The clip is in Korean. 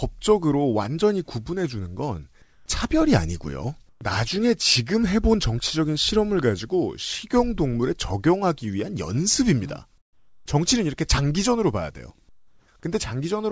법적으로 완전히 구분해주는 건 차별이 아니고요. 나중에 지금 해본 정치적인 실험을 가지고 식용동물에 적용하기 위한 연습입니다. 정치는 이렇게 장기전으로 봐야 돼요. 근데 장기전으로